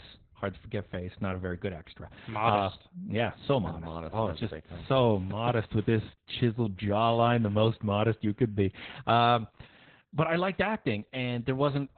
hard to forget face, not a very good extra. Modest. Uh, yeah, so modest. modest oh, just so modest with this chiseled jawline, the most modest you could be. Um, but I liked acting, and there wasn't